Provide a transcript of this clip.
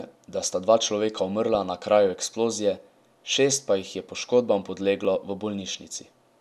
da sta dva človeka umrla na kraju eksplozije, šest pa jih je poškodbam podleglo v bolnišnici.